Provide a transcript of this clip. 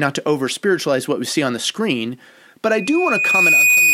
not to over spiritualize what we see on the screen, but I do want to comment on some of the